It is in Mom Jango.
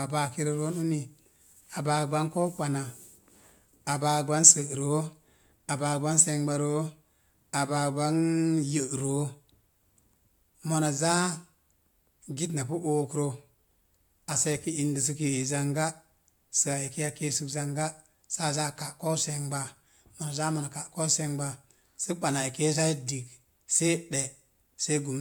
baakirə roon uni, a baak ban ko̱o̱ kpana, a baak ban sə roo, a baak ban se̱ngba roo, a baak bannyə roo. Mona zaa git napu ookro, a se̱e̱k indəsak ya'eyi zanga, sá a eki a keesək zanga si a ká ko̱o̱ se̱ngba, mona zaa mona ká ko̱o̱ se̱ngba sə kpanaa eki e zaa e dig, see de̱, see gum